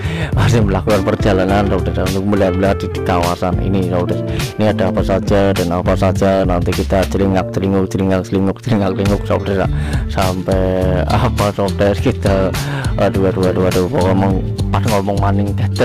masih melakukan perjalanan Roder untuk melihat-lihat di, kawasan ini Roder ini ada apa saja dan apa saja nanti kita jeringak celinguk jeringak celinguk jeringak celinguk Roder sampai apa Roder kita aduh aduh aduh aduh pokoknya pas ngomong maning geter